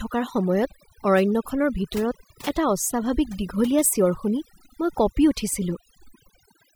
থকাৰ সময়ত অৰণ্যখনৰ ভিতৰত এটা অস্বাভাৱিক দীঘলীয়া চিঞৰ শুনি মই কঁপি উঠিছিলোঁ।